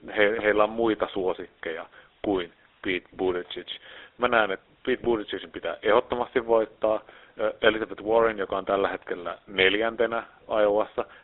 he, heillä on muita suosikkeja kuin Pete Buttigieg. Mä näen, että Pete Buttigiegin pitää ehdottomasti voittaa. Elizabeth Warren, joka on tällä hetkellä neljäntenä Iowassa,